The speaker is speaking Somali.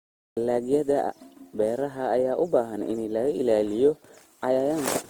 Dalagyada beeraha ayaa u baahan in laga ilaaliyo cayayaanka.